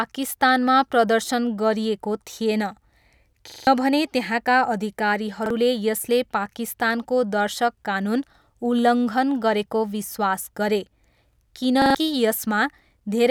पाकिस्तानमा प्रदर्शन गरिएको थिएन किनभने त्यहाँका अधिकारीहरूले यसले पाकिस्तानको दर्शक कानुन उल्लङ्घन गरेको विश्वास गरे किनकि यसमा धेरै